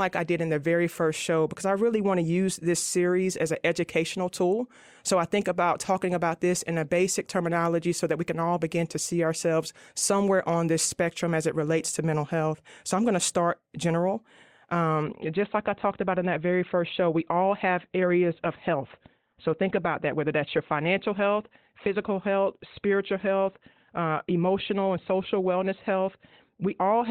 like I did in the very first show, because I really want to use this series as an educational tool. So I think about talking about this in a basic terminology so that we can all begin to see ourselves somewhere on this spectrum as it relates to mental health. So I'm going to start general. Um, just like I talked about in that very first show, we all have areas of health. So think about that, whether that's your financial health, physical health, spiritual health, uh, emotional and social wellness health. We all